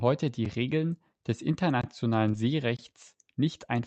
heute die Regeln des internationalen Seerechts nicht